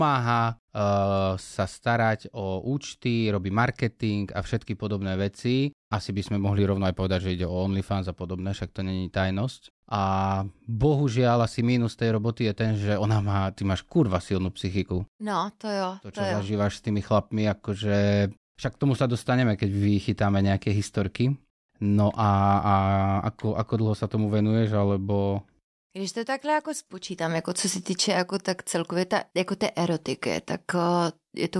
pomáha uh, sa starať o účty, robí marketing a všetky podobné veci. Asi by sme mohli rovno aj povedať, že ide o OnlyFans a podobné, však to není tajnosť. A bohužiaľ asi mínus tej roboty je ten, že ona má, ty máš kurva silnú psychiku. No, to jo. To, čo to zažívaš jo. s tými chlapmi, akože... Však k tomu sa dostaneme, keď vychytáme nejaké historky. No a, a ako, ako dlho sa tomu venuješ, alebo když to takhle jako spočítám, jako co se týče jako tak celkově ta, jako té erotiky, tak eh, je to